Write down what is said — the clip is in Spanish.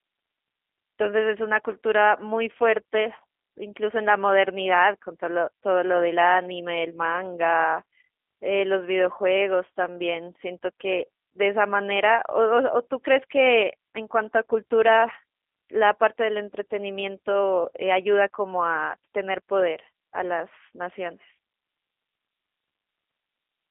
Entonces es una cultura muy fuerte, incluso en la modernidad, con todo lo, todo lo del anime, el manga, eh, los videojuegos también. Siento que de esa manera, o, o- o tú crees que en cuanto a cultura, la parte del entretenimiento eh, ayuda como a tener poder a las naciones?